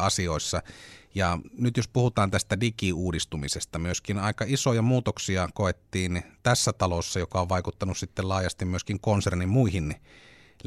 asioissa. Ja nyt jos puhutaan tästä digiuudistumisesta, myöskin aika isoja muutoksia koettiin tässä talossa, joka on vaikuttanut sitten laajasti myöskin konsernin muihin